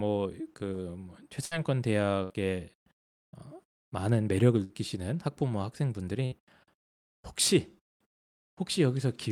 뭐그 뭐 최상위권 대학의 많은 매력을 느끼시는 학부모와 학생분들이 혹시 혹시 여기서